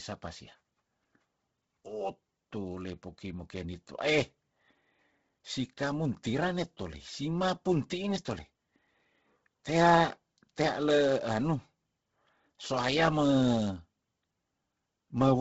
sapa sia ohtole puki moke nitu eh sika muntera netolisi mapuntiih ne toleh tea- teale anu soayam mewunu